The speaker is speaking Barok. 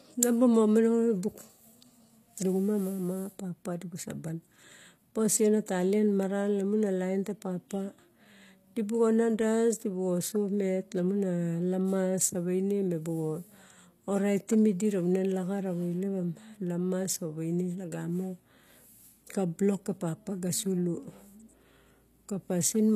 bu momong aregan mon; duguma mama, papa du ka saban parsenatalan marn laman linte papa de bu ainindas debu osomet lamon a lamas yary nen me bu oritim edi rava ounin laga rava hunim laga rava ounum laga rava no lep a lamas or viene lagamo ka blok ka papa ga sulo, ka pasin